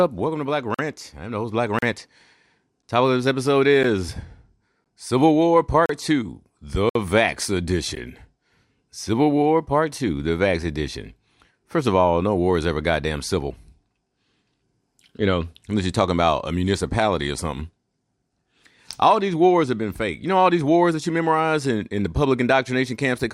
up? Welcome to Black Rant. I'm the host, Black Rant. Topic of this episode is Civil War Part 2, The Vax Edition. Civil War Part 2, The Vax Edition. First of all, no war is ever goddamn civil. You know, unless you're talking about a municipality or something. All these wars have been fake. You know, all these wars that you memorize in, in the public indoctrination camps they